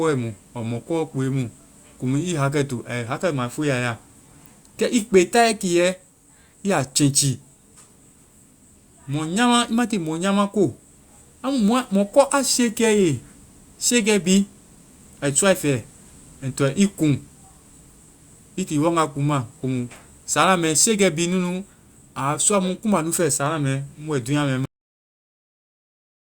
kɔɛ mu ɔɔ mɔkɔ koe mu. Komu i hakɛ to. Ai hakɛ ma fuue ya i ya. Kɛ, i kpe taayɛ kiiɛ, i ya change mɔ nyaama. I ma ti mɔ nyaama ko. Amu mɔɛ-mɔkɔ a siiekɛe i ye, siiekɛ bi, ai sɔa i fɛ ai toa i kuŋ, i ti i wanga kuŋma. Komu sáana mɛ, siiekɛ bi nunu a wa sɔa mu kumba mu fɛ sáana mɛ, mu bɛ dúunya mɛ ma.